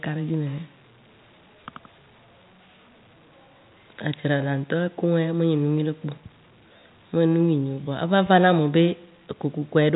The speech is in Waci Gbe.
mekaɖedzi nenea, adzeɖaɖa ŋtɔ koŋ ya menye enu nyui ɖekpe o. Me nu nyui enyio vɔa eva vana me be, kokokoa eɖo